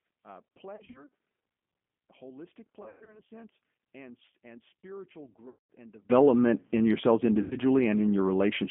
uh, pleasure, holistic pleasure in a sense, and and spiritual growth and development in yourselves individually and in your relationship